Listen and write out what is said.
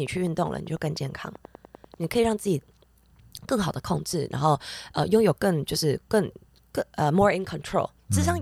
你去运动了，你就更健康，你可以让自己更好的控制，然后呃，拥有更就是更更呃 more in control，智商